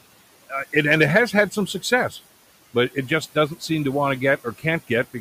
uh, it, and it has had some success. But it just doesn't seem to want to get or can't get